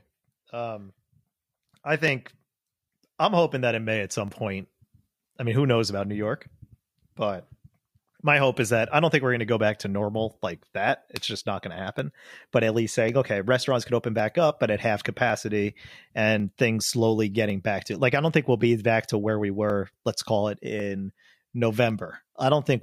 Um, I think I'm hoping that in May at some point I mean, who knows about New York? But my hope is that I don't think we're going to go back to normal like that. It's just not going to happen. But at least saying, okay, restaurants could open back up, but at half capacity and things slowly getting back to like, I don't think we'll be back to where we were, let's call it in November. I don't think